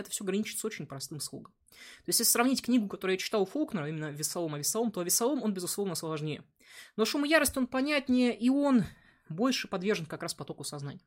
это все граничит с очень простым слогом. То есть, если сравнить книгу, которую я читал у Фолкнера, именно «Весолом о весолом», то «Весолом» он, безусловно, сложнее. Но «Шум и ярость» он понятнее, и он больше подвержен как раз потоку сознания.